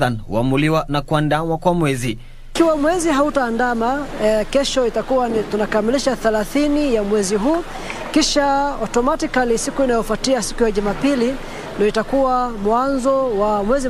huamuliwa na kuandamwa kwa mwezi ikiwa mwezi hautaandama eh, kesho itakuwa ni tunakamilisha 30 ya mwezi huu, kisha automatically siku inayofuatia siku ya Jumapili ndio itakuwa mwanzo wa mwezi